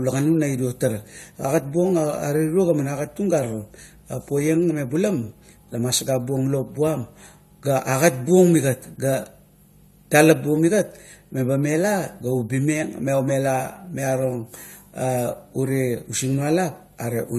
ula ganu na iro tara. Agat buong, turuo agat tung gare ro, poiang mebula lamasagabuong lop bua un agat buong migat, ga datap buo migat ga mela ga ubi meng ga omela ure usingnualap